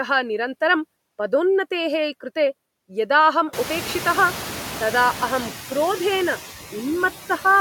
निरन्तरं पदोन्नतेः कृते यदाहम् उपेक्षितः, तदा अहं क्रोधेन उन्मत्तः